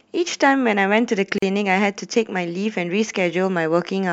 each time when I went to the clinic I had to take my leave and reschedule my working